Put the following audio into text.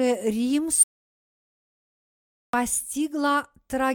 римскую постигла